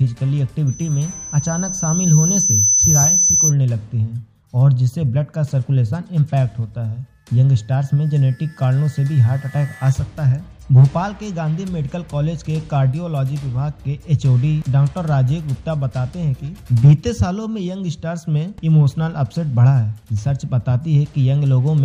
physically activity में अचानक शामिल होने से सिराए सिकुड़ने लगती हैं और जिससे ब्लड का सर्कुलेशन इम्पैक्ट होता है यंग स्टार्स में जेनेटिक कारणों से भी हार्ट अटैक आ सकता है भोपाल के गांधी मेडिकल कॉलेज के कार्डियोलॉजी विभाग के एचओडी डॉक्टर राजीव गुप्ता बताते हैं कि बीते सालों में यंग स्टार्स में इमोशनल अपसेट बढ़ा है रिसर्च बताती है कि यंग लोगों